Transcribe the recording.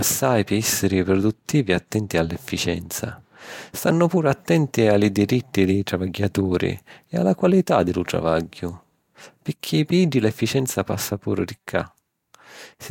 assai pi èssiri produttivi e attenti a l'efficenza. Stannu puru attenti a li diritti di li travagghiaturi e a la qualità di lu travagghiu, picchì pi iddi l'efficenza passa puru di ca. Si